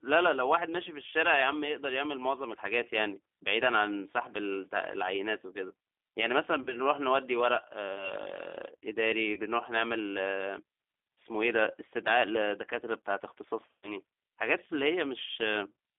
لا لا لو واحد ماشي في الشارع يا عم يقدر يعمل معظم الحاجات يعني بعيدا عن سحب التع- العينات وكده يعني مثلا بنروح نودي ورق آه... إداري بنروح نعمل آه، اسمه إيه ده استدعاء لدكاترة بتاعة اختصاص تاني حاجات اللي هي مش